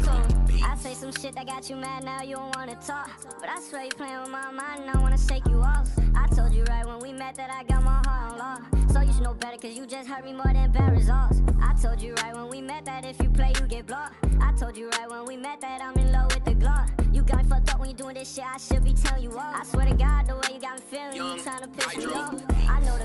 I say some shit that got you mad, now you don't wanna talk. But I swear you playing with my mind, and I wanna shake you off. I told you right when we met that I got my heart on lock. So you should know better, cause you just hurt me more than bad results. I told you right when we met that if you play, you get blocked. I told you right when we met that I'm in love with the Glock. You got me fucked up when you doing this shit, I should be telling you off. I swear to God, the way you got me feeling, Young, you trying to piss me off